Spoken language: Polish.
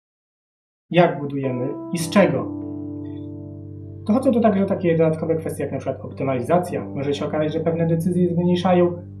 tego, jak budujemy i z czego. Dochodzą tu także takie dodatkowe kwestie, jak na przykład optymalizacja. Może się okazać, że pewne decyzje zmniejszają